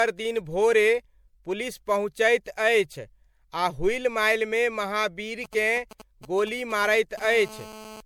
दिन भोरे, पुलिस पहुँचैत अछि आ हुलिमालिमे महाबीरकेँ गोली मारैत अछि,